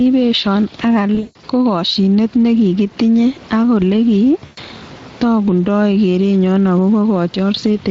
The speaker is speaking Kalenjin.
nekiibesho ak alak ko koshinet ne kikitinyei ak olekitokundoi kerenyo agobo kotiorset